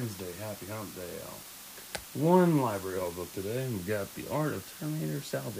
Wednesday. Happy hump day, y'all. One library all book today. we got The Art of Terminator Salvation.